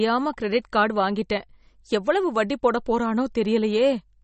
தெரியாம credit card வாங்கிட்டேன் எவ்வளவு வட்டி போட போறானோ தெரியலையே.